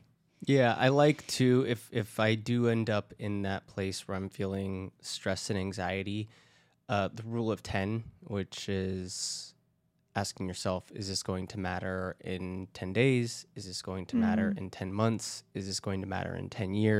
yeah, I like to if if I do end up in that place where I'm feeling stress and anxiety, uh, the rule of ten, which is asking yourself, is this going to matter in ten days? Is this going to mm. matter mm-hmm. in ten months? Is this going to matter in ten years?